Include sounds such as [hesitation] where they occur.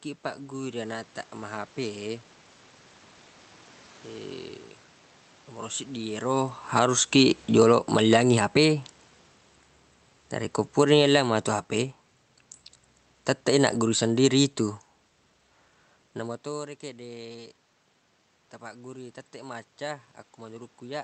ki pagguri anaq taq ma hape [hesitation] nomoroq siddi yero harus kiq joloq melliangngi hape narekko purani matu yelliang hape tetteq i naggurui sediri itu namo to rekeng deq tapaggurui tetteq toi macca akko menurukku iyyaq